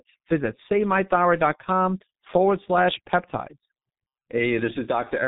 visit savemythyroid.com forward slash peptides. Hey, this is Dr.